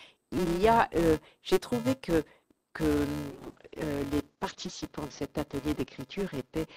Il y a, j'ai trouvé que, que les participants de cet atelier d'écriture étaient